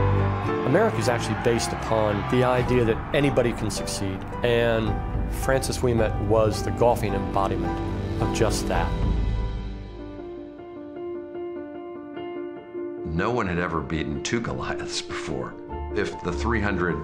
America is actually based upon the idea that anybody can succeed, and Francis Ouimet was the golfing embodiment of just that. No one had ever beaten two Goliaths before. If the 300